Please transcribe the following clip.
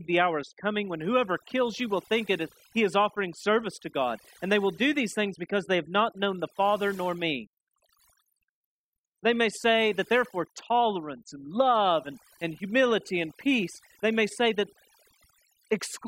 the hour is coming when whoever kills you will think it is, he is offering service to God. And they will do these things because they have not known the Father nor me. They may say that therefore tolerance and love and, and humility and peace, they may say that